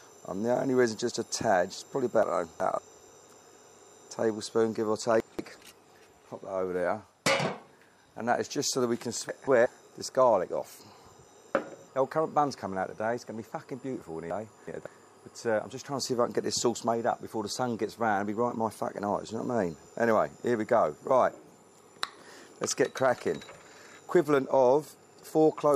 And um, the only reason just a tad, just probably about, I don't know, tablespoon, give or take. Pop that over there. And that is just so that we can sweat this garlic off. The old current bun's coming out today. It's going to be fucking beautiful in here today. But uh, I'm just trying to see if I can get this sauce made up before the sun gets round and be right in my fucking eyes, you know what I mean? Anyway, here we go. Right, let's get cracking. Equivalent of four cloves